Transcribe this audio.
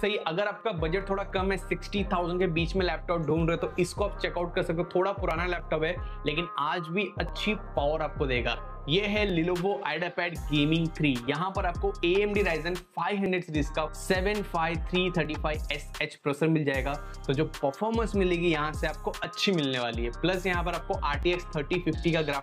से ही अगर आपका बजट थोड़ा कम है सिक्सटी के बीच में लैपटॉप ढूंढ रहे तो इसको आप चेकआउट कर सकते हो थोड़ा पुराना लैपटॉप है लेकिन आज भी अच्छी पावर आपको देगा ये है Lenovo IdeaPad Gaming 3 यहाँ पर आपको AMD Ryzen 500 सीरीज का 75335SH प्रोसेसर मिल जाएगा तो जो परफॉर्मेंस मिलेगी यहाँ से आपको अच्छी मिलने वाली है प्लस यहाँ पर आपको RTX 3050 का ग्राफिक